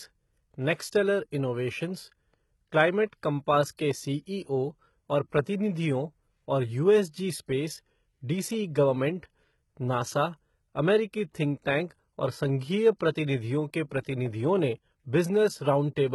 नैक्स्टलर innovations, climate compass के CEO और प्रतिनिधियों और USG space, DC government, NASA, अमेरिकी थिंक टैंक और संघीय प्रतिनिधियों के प्रतिनिधियों ने बिज़नेस राउंडटेबल